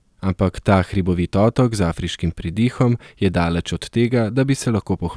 Ampak ta hribovit otok z afriškim pridihom, je daleč od tega, da bi se lahko